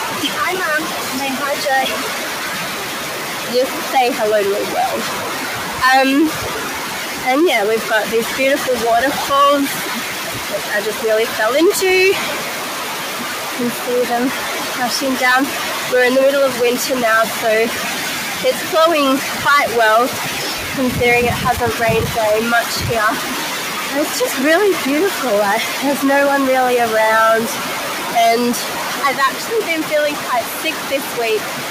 Hi mom. I mean hi Jade. Just saying hello to the world. Um, and yeah, we've got these beautiful waterfalls, which I just nearly fell into. You can see them crashing down. We're in the middle of winter now, so it's flowing quite well, considering it hasn't rained very much here. And it's just really beautiful. there's no one really around. And I've actually been feeling quite sick this week.